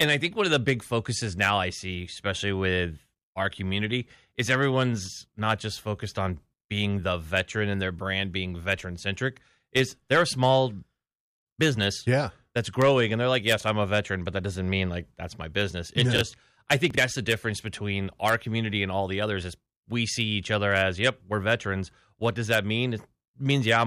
And I think one of the big focuses now I see, especially with our community, is everyone's not just focused on being the veteran and their brand being veteran centric, is they're a small business. Yeah. That's growing, and they're like, yes, I'm a veteran, but that doesn't mean like that's my business. It no. just, I think that's the difference between our community and all the others is we see each other as, yep, we're veterans. What does that mean? It means, yeah, I'm